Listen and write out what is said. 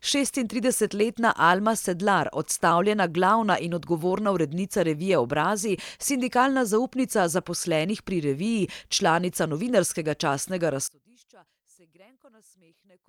Šestintridesetletna Alma Sedlar, odstavljena glavna in odgovorna urednica revije Obrazi, sindikalna zaupnica zaposlenih pri reviji, članica Novinarskega častnega razsodišča, se grenko nasmehne, ko